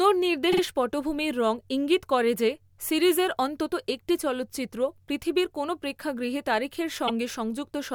পুনর্নির্দেশ পটভূমির রং ঈঙ্গিত করে যে, সিরিজের অন্তত একটি চলচ্চিত্র পৃথিবীর কোনও প্রেক্ষাগৃহে তারিখের সঙ্গে সংযুক্ত